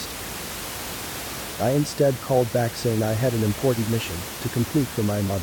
I instead called back saying I had an important mission to complete for my mother.